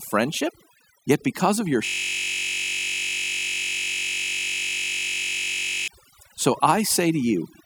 friendship, yet because of your So I say to you,